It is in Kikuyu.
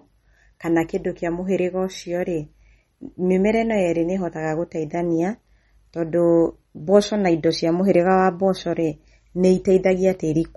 kana kĩndũ kĩa mũhĩrĩga ũcio rĩ, mĩmera ĩno ĩrĩ nĩ ĩhotaga gũteithania, tondũ mboco na indo cia mũhĩrĩga wa mboco rĩ, nĩ iteithagia tĩĩri